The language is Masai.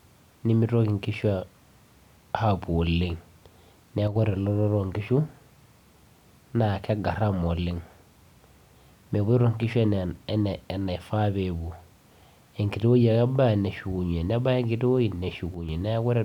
nimitoki nkishu apuo oleng neaku ore elototo onkishu kegaram oleng mepuoito nkishu ana enaifaa pepuo enkiti woi ake ebaya neshukunye nebaya enkiti wueji neshukunye neaku ore